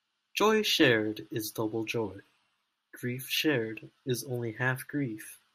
Joy shared is double joy; grief shared is only half grief.